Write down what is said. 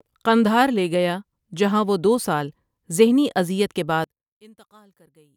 قندھار لے گیا جہاں وہ دو سال ذہنی اذیت کے بعد انتقال کر گئی ۔